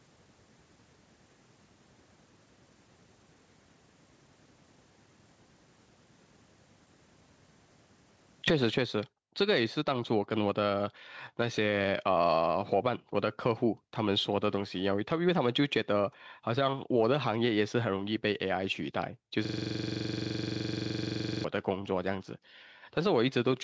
确实，确实，这个也是当初我跟我的那些呃伙伴、我的客户他们说的东西一样，他们因为他们就觉得好像我的行业也是很容易被 AI 取代，就是我的工作这样子。但是我一直都